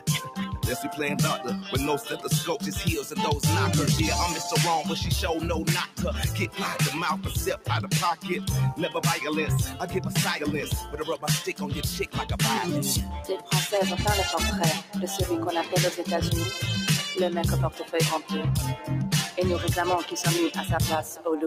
Then she playing doctor with no stethoscope, just heels and those knockers. Yeah, I'm Mr. Wrong, but she show no knocker. Kick out the mouth a step out of pocket. Never violence, I give a silence. But I rub my stick on your chick like a violin. Les Françaises ont un le portrait de celui qu'on appelle aux États-Unis le mec au portefeuille rempli. Et nous réclamons qu'il soit mis à sa place au